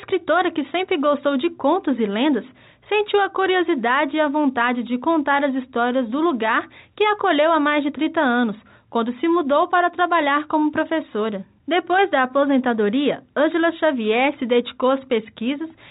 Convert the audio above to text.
escritora, que sempre gostou de contos e lendas, sentiu a curiosidade e a vontade de contar as histórias do lugar que acolheu há mais de 30 anos, quando se mudou para trabalhar como professora. Depois da aposentadoria, Angela Xavier se dedicou às pesquisas